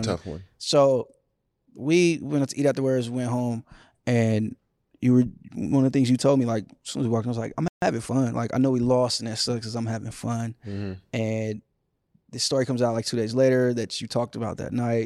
tough one. So we went to eat afterwards. Went home and you were one of the things you told me like as soon as we walked in, I was like I'm having fun like I know we lost and that sucks because I'm having fun mm-hmm. and the story comes out like two days later that you talked about that night